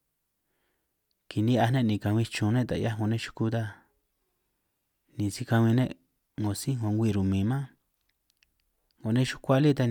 kini'hiaj ne' ni kabin chun ne' taj 'hiaj 'ngo nej chuku ta, ni si kabin ne' 'ngo sí' ngo ngwui rumin mánj, 'ngo nej chukua lí ta